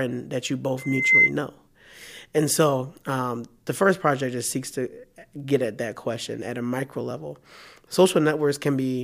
friend that you both mutually know. And so um, the first project just seeks to get at that question at a micro level. Social networks can be